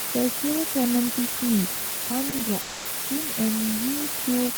Cecil Clementi Smith Tan Jiak Kim and Yee Siew